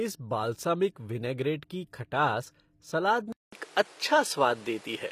इस balsamic vinaigrette की खटास सलाद में एक अच्छा स्वाद देती है